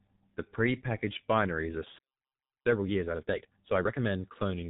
The prepackaged binaries are several years out of date, so I recommend cloning